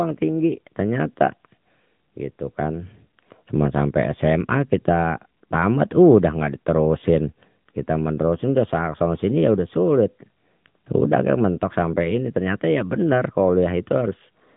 tinggi ternyata gitu kan cuma sampai SMA kita tamat sudah enggak diterusin kita menerusin sudah usaha sana sini ya sudah sulit udah ge mentok sampai ini ternyata ya benar kuliah itu harus